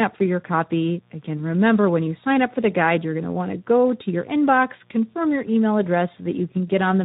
up for your copy. Again, remember when you sign up for the guide, you're going to want to go to your inbox, confirm your email address so that you can get on the